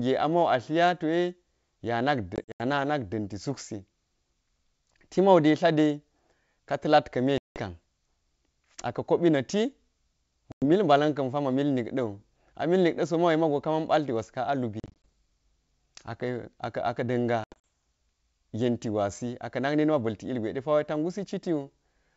nge amau a tliya towe ye ya ya anak ana da̱nti suksi ti mau de tla de ka ta̱ lad ka̱ me kam aka̱ koɓi na̱ti mil mba̱la̱n ka̱n pamma kume mil nik da̱wu a mil nik ɗa̱ so man ka man balti gwasi a ka̱- a ka nak nit ma ba̱lti ilgwe ta ngusi citiwu